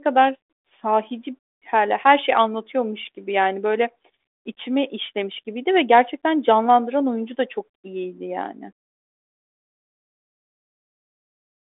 kadar sahici her, her şey anlatıyormuş gibi yani böyle içime işlemiş gibiydi ve gerçekten canlandıran oyuncu da çok iyiydi yani.